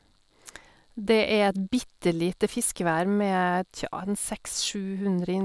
Det er et bitte lite fiskevær med, tja, en seks sju hundre